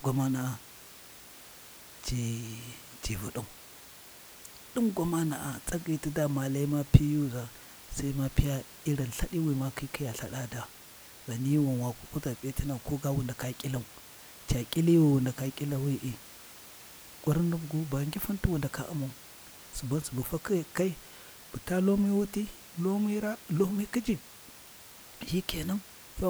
gwamana’a ci vulau, ɗin gwamana’a tsagyi ti daa ma lai ma pinyuʒa Sai ma piya irin lthadi we makhi kwiya lthɗa daa, ghani wan wa ku kuʒa P’iyatina ko ga wuna ndaka ƙilau, cu ƙili wi wu ndaka ƙila w’i, ƙurini gu ba ngifunti wu ndaka ʊmau, suban fa ke kai bu ta lomi wolti, lomi raa lomi khiji, shi kenan, Sai wa